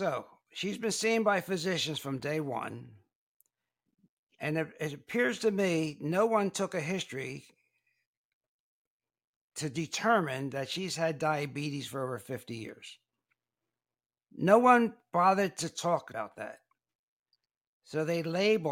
So she's been seen by physicians from day one. And it, it appears to me no one took a history to determine that she's had diabetes for over 50 years. No one bothered to talk about that. So they labeled